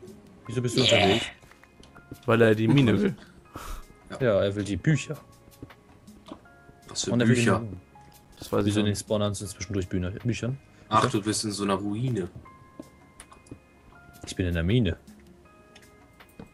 Wieso bist du yeah. unterwegs? Weil er die Mine will. Ja. ja. er will die Bücher. Was für Und Bücher? Den, das weiß Wieso ich nicht. in den Spawnern sind zwischendurch Bücher? Büchern? Ach, du bist in so einer Ruine. Ich bin in der Mine.